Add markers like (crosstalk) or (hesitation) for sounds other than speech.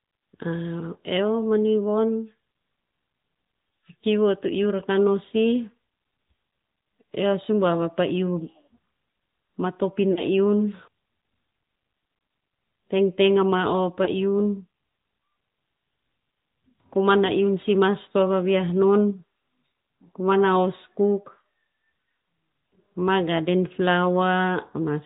(hesitation) eo mani von, kiu eo to iu rakah no sih, eo subuav apa iu matop ina iun, tengteng ama o vapa iun, koman a iun si mas toa vaviah non, koman a hoskuk, ma gaden flower, ma